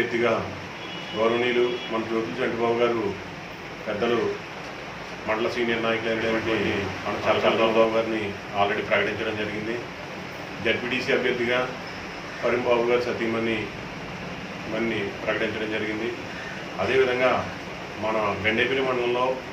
అభ్యర్థిగా గౌరవనీయులు మన జ్యోతి చంద్రబాబు గారు పెద్దలు మండల సీనియర్ నాయకులైనటువంటి మన చలకల దొరబాబు గారిని ఆల్రెడీ ప్రకటించడం జరిగింది జడ్పీటీసీ అభ్యర్థిగా బాబు గారు సతీమణి మన్ని ప్రకటించడం జరిగింది అదేవిధంగా మన గండేపల్లి మండలంలో